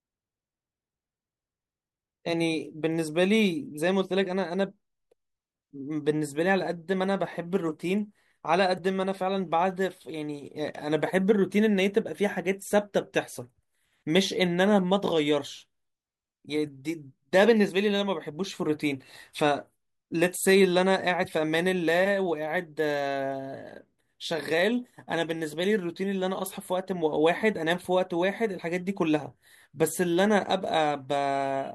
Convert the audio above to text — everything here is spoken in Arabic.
يعني بالنسبة لي زي ما قلت لك انا انا بالنسبة لي على قد ما انا بحب الروتين على قد ما انا فعلا بعد يعني انا بحب الروتين ان هي تبقى فيه حاجات ثابتة بتحصل مش ان انا ما اتغيرش يعني دي- ده بالنسبه لي اللي انا ما بحبوش في الروتين ف let's say اللي انا قاعد في امان الله وقاعد آه، شغال انا بالنسبه لي الروتين اللي انا اصحى في وقت مو- واحد انام في وقت واحد الحاجات دي كلها بس اللي انا ابقى ب...